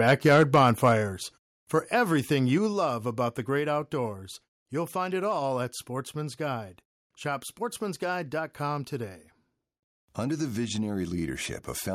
backyard bonfires. For everything you love about the great outdoors, you'll find it all at Sportsman's Guide. Shop sportsman'sguide.com today. Under the visionary leadership of